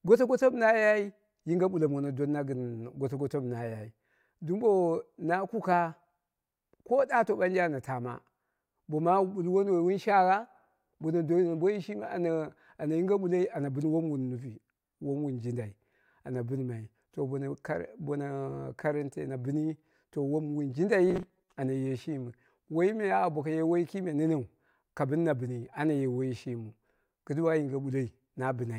goto goto mɨ na yai, yinge ɓullo mono donna gɨn goto goto mɨna yai, dumbo na kuka koto ɓnaje ana taama, boma wu ɓul wonduwoi wun shagha bo no dono boiyi shimi ana ana yinge ɓuloi ana bɨn won wun nufi wom wu jindai ana bɨnmai to bona karale bona na bɨni wom wun jindai ana yeshimi woiyi me, boko ye woi kime neneu ka bɨn na bɨni ana ye woiyi shimiu kɨduwa yinge ɗulloi na bɨnai